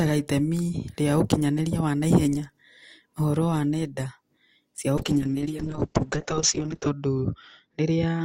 itemi rĩa ũkinyanĩria wa naihenya, ũhoro wa nenda cia ũkinyanĩrĩa na ũtungata ũcio, nĩ tondũ rĩrĩa